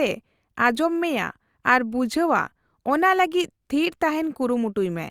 ᱟᱧᱡᱚᱢ ᱢᱮᱭᱟ ᱟᱨ ᱵᱩᱷᱟᱹᱭᱟ, ᱚᱱᱟ ᱞᱟᱹᱜᱤᱫ ᱛᱷᱤᱨ ᱛᱟᱦᱮᱱ ᱠᱩᱨᱩᱢᱩᱴᱩᱭ ᱢᱮ᱾